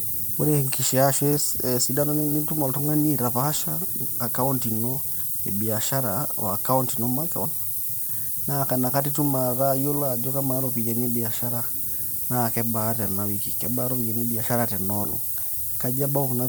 Ore enkishaa arashu esidano nitum oltung'ani aitapaasha account ino ebiashara oo c[s]account ino makewon naa nakata itum ake atayiolo ajo kamaa iropiyiani e biashara naa kebaa tena wiki, kebaa iropiyiani ebiashara tena olong'?, kaja ebau kuna